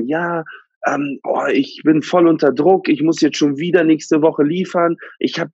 ja, ähm, oh, ich bin voll unter Druck, ich muss jetzt schon wieder nächste Woche liefern, ich habe